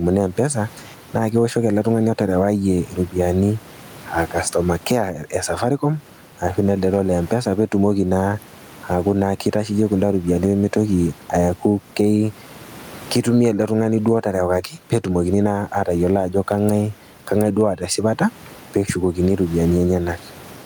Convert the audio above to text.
eimu naa empesa, na keoshoki ele tung'ani oterewaayie iropiani customer care e safaricom ashu nelo empesa pee etumoki naa aaku keitasheiye kunda ropiani peyie meitoki aaku keitumiaya elde tung'ani duo oterewakaki pee etumokini naa atayiolo ajo kang'ai duo oata esipata pee eshukokini iropiani enyena